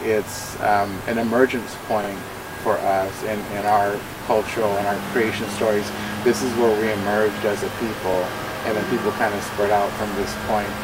it's um, an emergence point for us in, in our cultural and our creation stories. This is where we emerged as a people people kind of spread out from this point.